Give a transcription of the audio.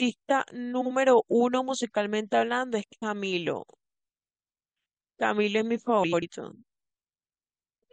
artista número uno musicalmente hablando es Camilo. Camilo es mi favorito.